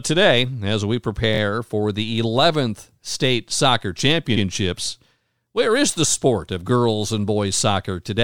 today, as we prepare for the 11th state soccer championships, where is the sport of girls and boys soccer